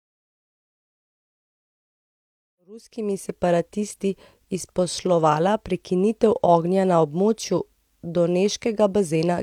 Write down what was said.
Kontaktna skupina je februarja letos s proruskimi separatisti izposlovala prekinitev ognja na območju Doneškega bazena,